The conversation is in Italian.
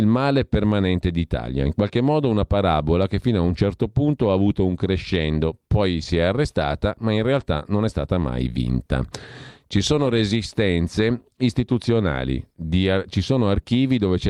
male permanente d'Italia, in qualche modo una parabola che fino a un certo punto ha avuto un crescendo, poi si è arrestata, ma in realtà non è stata mai vinta. Ci sono resistenze istituzionali, ar- ci sono archivi dove c'è